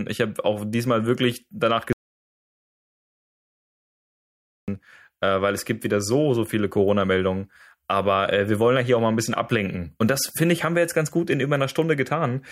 Ich habe auch diesmal wirklich danach texten, äh, weil es gibt wieder so, so viele Corona-Meldungen. Aber äh, wir wollen ja hier auch mal ein bisschen ablenken. Und das, finde ich, haben wir jetzt ganz gut in über einer Stunde getan.